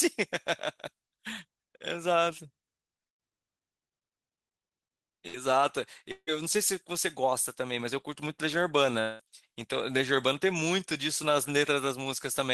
Exato. Exato. Eu, eu não sei se você gosta também, mas eu curto muito Legião Urbana. Então, Legião Urbana tem muito disso nas letras das músicas também.